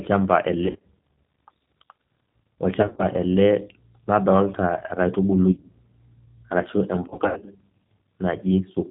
olchamba ele. Olchamba ele ladolta enkaitubului, arashu empukai naji